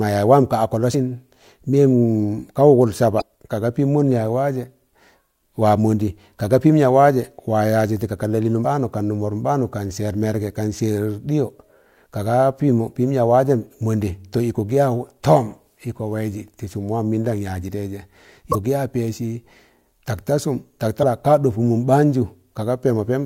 mọ yaz wam ka akọ lọsịn meyẹm kan ụgụl saba ka pịm mọnd yaz wa jẹ wa mọndị kaga pịm ya wajẹ wa yajị kannụm lalịịnnụn baanụ kan nụm wọrọpụm kan sẹẹr mẹrgẹ kan sẹẹr ɗịyọ kaga pịmọ pịn ya wajẹn mọndẹ tọ ịkọ gịya tọọm ịkọ waịzị tị sụm wam mịn dan yajị taịzẹ gị ya pẹsị tak ta sụm tak ta sẹla ka ɗọpọ mụm ɓaan jụ kaga pẹmọ pẹm